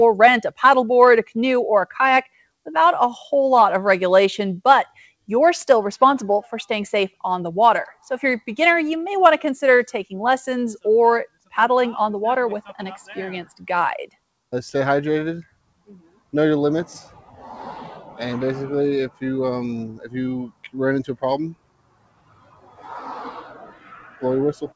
or rent a paddleboard, a canoe or a kayak without a whole lot of regulation, but you're still responsible for staying safe on the water. So if you're a beginner, you may want to consider taking lessons or paddling on the water with an experienced guide. Uh, stay hydrated, mm-hmm. know your limits, and basically if you, um, if you run into a problem, blow your whistle.